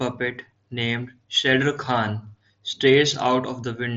puppet, named Shredder Khan, stares out of the window